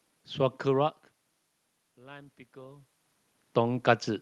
Sauerkraut Lime Pickle Tonkatsu